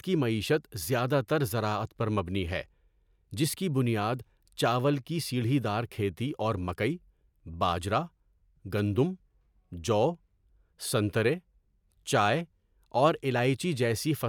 کی معیشت زیادہ تر زراعت پر مبنی ہے جس کی بنیاد چاول کی سیڑھی دار کھیتی اور مکئی، باجرا، گندم، جو، سنترے، چائے اور الائچی جیسی